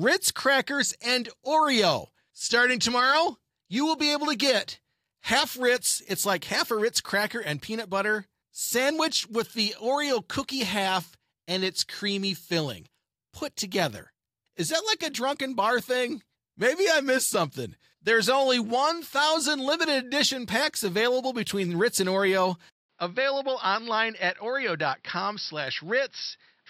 Ritz crackers and Oreo. Starting tomorrow, you will be able to get half Ritz. It's like half a Ritz cracker and peanut butter sandwich with the Oreo cookie half and its creamy filling put together. Is that like a drunken bar thing? Maybe I missed something. There's only 1,000 limited edition packs available between Ritz and Oreo, available online at oreo.com slash Ritz,